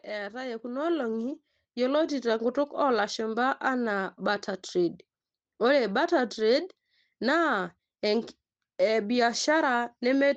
eetae ekuna olongi yioloti te nkutuk oolashumba anaa barter trade. ore barter trade naa enk naa biashara nemetii